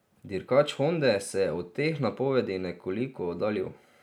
Dirkač Honde se je od teh napovedi nekoliko oddaljil.